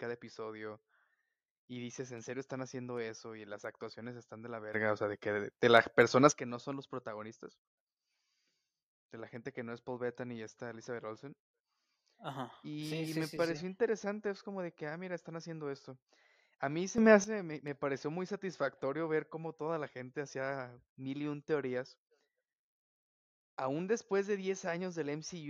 cada episodio. Y dices, ¿en serio están haciendo eso? Y las actuaciones están de la verga, o sea, de que de las personas que no son los protagonistas de la gente que no es Paul Bettany y está Elizabeth Olsen. Ajá. Y me pareció interesante, es como de que, ah, mira, están haciendo esto. A mí se me hace, me, pareció muy satisfactorio ver cómo toda la gente hacía mil y un teorías. Aún después de 10 años del MCU